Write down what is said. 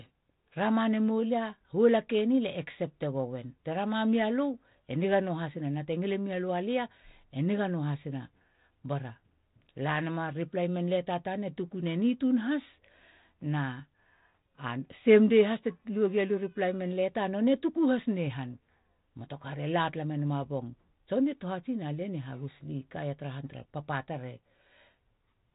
rama namou lia, huol a ke ni, lie ekseptegoen. Te rama mia lö, e niga nöahasina na te ngile milö alia, e niga nöahasina. Bara lanama replaimen leta tanen e tuku neni tuun has na a sem dei has te lue gia lia u leta, nonei e tuku has nei han. Moto kar e la tala menama bong, tson ni tohatsi na lia ni hagus. Lia i kaia tara han tere papa tar,